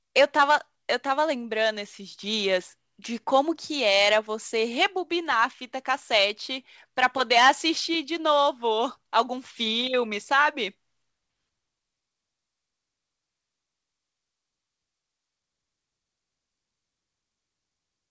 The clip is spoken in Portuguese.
Eu tava, eu tava lembrando esses dias de como que era você rebobinar a fita cassete pra poder assistir de novo algum filme, sabe?